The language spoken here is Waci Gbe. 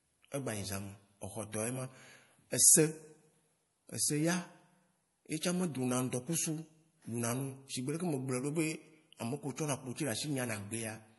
Egba ti zãme. exɔ tɔ yema. Ese, ese ya, etsã me drona ŋdɔkusu ɖuna nuo. Shigbe ɖeke me glɔ̃ɖo be, amekewo tsɔna kpotsi ɖe asi nyana gbea,